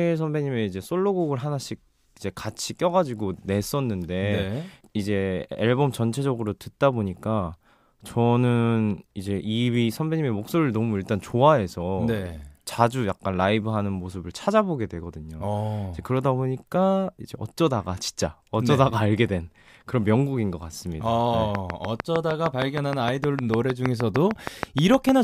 선배님의 이제 솔로곡을 하나씩 이제 같이 껴가지고 냈었는데 네. 이제 앨범 전체적으로 듣다 보니까 저는 이제 이비 선배님의 목소리를 너무 일단 좋아해서 네. 자주 약간 라이브 하는 모습을 찾아보게 되거든요. 어. 그러다 보니까 이제 어쩌다가 진짜 어쩌다가 네. 알게 된 그런 명곡인 것 같습니다. 어, 네. 어쩌다가 발견한 아이돌 노래 중에서도 이렇게나